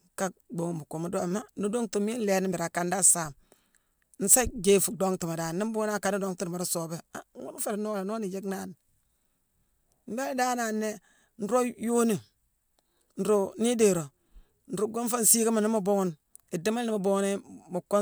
ka bhuunghune mu kuuma mu doo han nu dongtume miine nlééni mbiri akane dan saame nsaa jééye fuu dongtuma dan. Nii bhuughune akana dongtu dii moodo soobé, han ghune nféédii noolé. Noola nuu yick nani. Mbéélé danane nnéé nroog yooni nruu-nii idééye roog nruu gonfoone siigoma nii mu buughune, idiimo nii mu buughunii mu